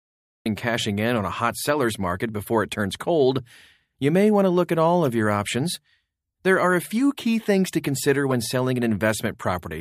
cashing in on a hot seller's market before it turns cold, you may want to look at all of your options. There are a few key things to consider when selling an investment property